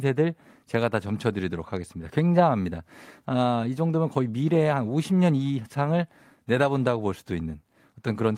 운세들 제가 다 점쳐드리도록 하겠습니다. 굉장합니다. 아, 이 정도면 거의 미래의 한 50년 이상을 내다본다고 볼 수도 있는 어떤 그런